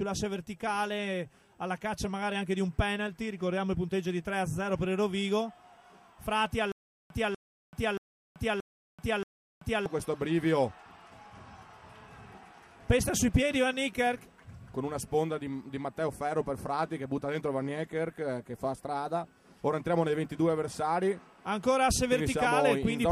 sull'ascia verticale alla caccia magari anche di un penalty ricordiamo il punteggio di 3 a 0 per Rovigo Frati al questo brivio pesta sui piedi Van Niekerk con una sponda di, di, Matteo Ferro per Frati che butta dentro Van Niekerk eh, che fa strada Ora entriamo nei 22 avversari. Ancora asse verticale, quindi, quindi